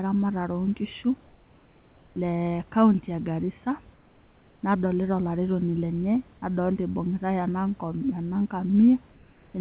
eramatare oonkishu le kaonty egarisa ,nadolita olaretoni lenye, adolita eibungitae enaa amia ,ijo